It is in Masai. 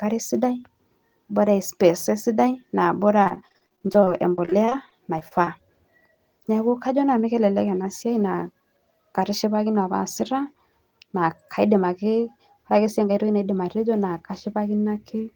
enkare sidai, bora ispesa esidai naa bora nchoo mbolea naifaa. Kajo nanu kelelek ena siai naa katishipakine opa aasita naa kaidim ake, ore ake sii enkae toki naadim atejo naa kashipakino ake